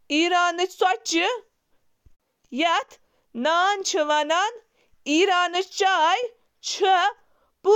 پٲٹھۍ مرغی ہُنٛد بیف، لیمب یا گاڈٕ, شٲمل۔ توٚملَس پٮ۪ٹھ سٹوٗ چھُ وُنیُک تام ساروِی کھۄتہٕ زِیٛادٕ مشہوٗر ڈِش، تہٕ یِمَن ہُنٛد ٲییٖن چھُ